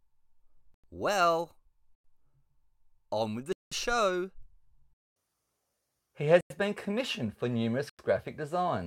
Well, on with the show! He has been commissioned for numerous graphic designs,